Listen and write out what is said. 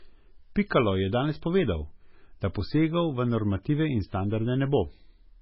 Pikalo je danes povedal, da posegov v normative in standarde ne bo.